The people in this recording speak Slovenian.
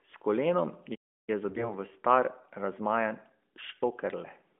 S kolenom je zadel v star, razmajan štokerle.